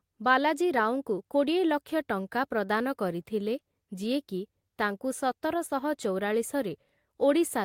ବାଲାଜୀ ରାଓଙ୍କୁ କୋଡ଼ିଏ ଲକ୍ଷ ଟଙ୍କା ପ୍ରଦାନ କରିଥିଲେ, ଯିଏକି ତାଙ୍କୁ ସତରଶହ ଚଉରାଳିଶରେ ଓଡ଼ିଶାରୁ